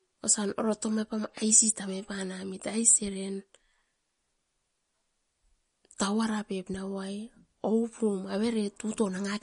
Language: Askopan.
osan oro tamepam aisi tameparamit aisi eren, tauarapep nau oh ai oupum avere tuton